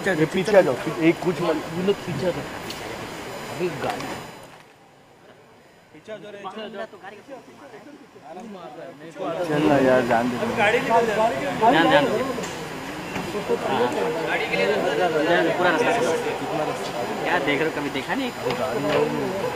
पीछे पीछे जाओ एक कुछ मत पीछे जाओ अभी गांधी पीछे जो रे पीछे जो तो गाड़ी के मार रहा है मेरे को चल ना यार जान दे गाड़ी निकल जा जान जान गाड़ी के लिए पूरा रास्ता कितना रास्ता क्या देख रहे हो कभी देखा नहीं